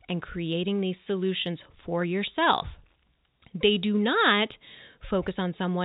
and creating these solutions for yourself. They do not focus on someone